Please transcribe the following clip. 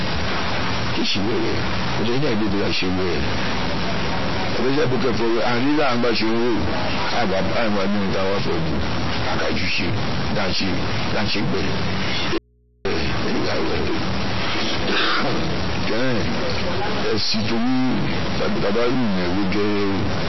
aa tsi were olaja oyibo ee gon di aa tse were olaja oyibo kerenfo aghaan ri ighaan gba tsi urun we aghaan ee wa ne uron tiom aghaan wa fii ni aghaan ka ju tsi di aa tse di aghaan tse gbe were ee gha were keren e si ti owi a gba rien urun we gere